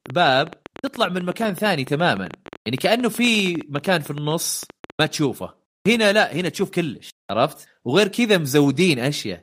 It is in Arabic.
باب تطلع من مكان ثاني تماما يعني كانه في مكان في النص ما تشوفه هنا لا هنا تشوف كلش عرفت وغير كذا مزودين اشياء